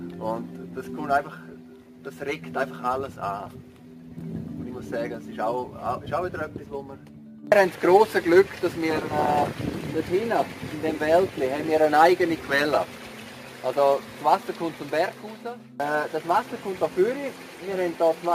Und das kommt einfach, das regt einfach alles an. Und ich muss sagen, es ist auch, ist auch wieder etwas, wo man wir haben das große Glück, dass wir äh, dorthin, in dem Wäldchen, haben wir eine eigene Quelle. Also das Wasser kommt vom Berg raus. Äh, das Wasser kommt da vorne. Wir haben hier zwei